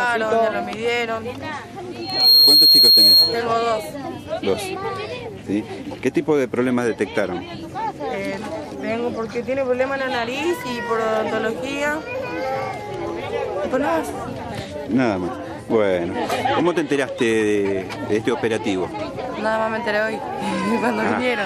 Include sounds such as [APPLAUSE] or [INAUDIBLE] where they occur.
ya lo midieron. ¿Cuántos chicos tenés? Tengo dos. Dos. ¿Sí? ¿Qué tipo de problemas detectaron? Eh, tengo porque tiene problemas en la nariz y por odontología. Por pues nada Nada más. Bueno, ¿cómo te enteraste de, este operativo? Nada más me enteré hoy, [LAUGHS] cuando ah. vinieron.